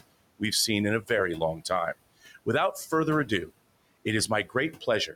we've seen in a very long time. Without further ado, it is my great pleasure